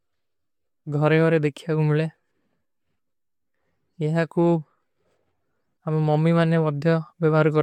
ଘରେ ଔରେ ଦିଖ୍ଯାଗୋ ମିଲେ। ଯହାଁ କୋ ଆମେ ମୌମୀ ମାନେ ଵଧ୍ଯା ଵିଭାର